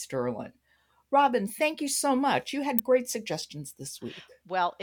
Sterlin. Robin, thank you so much. You had great suggestions this week. Well,